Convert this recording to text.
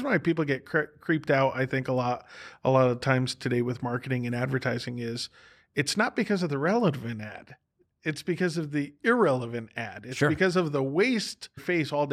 why people get cre- creeped out, I think a lot a lot of times today with marketing and advertising is it's not because of the relevant ad. It's because of the irrelevant ad. It's sure. because of the waste face all